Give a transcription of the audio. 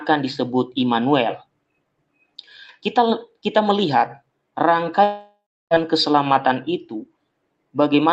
akan disebut Immanuel. Kita kita melihat rangkaian rancangan keselamatan itu bagaimana